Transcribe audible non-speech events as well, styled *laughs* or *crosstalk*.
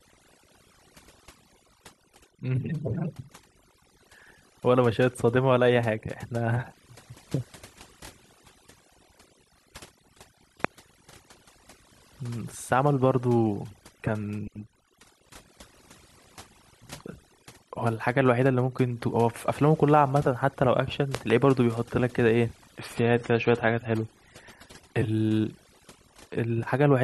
مم. *laughs* ولا مشاهد صادمة ولا أي حاجة احنا مم، بس عمل برضو كان هو الحاجة الوحيدة اللي ممكن تبقى هو في أفلامه كلها عامة حتى لو أكشن تلاقيه برضو بيحط لك كده إيه إفيهات كده شوية حاجات حلوة ال... الحاجة الوحيدة